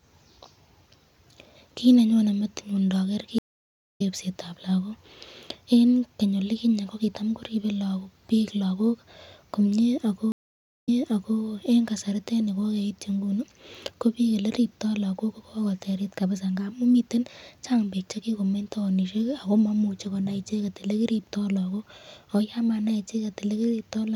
Kiit nenyone metinyun inokeer koribsetab lokok, en Keny olikinyee kokitam koribe biik lokok komnyee ak ko en kasaritet nii kokeityi ng'uni ko biik eleriptoo lokok ko kokoterit kabisaa ng'amun miten chang biik chekikomeny taonishek ak ko momuche konai icheket elekiripto lokok, ak ko yaan manaii icheket elekiriptoo